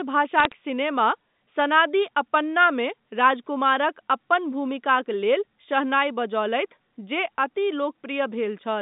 भाषाक सिनेमा सनादि अप्पन्ना मे राजकुमारक अप्पन भूमिकाक लेल शहनाई बजौलैथ जे अति लोकप्रिय भेल छल